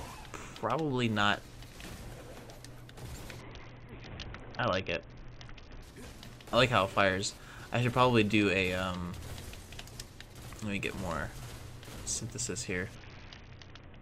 probably not I like it. I like how it fires. I should probably do a um let me get more synthesis here.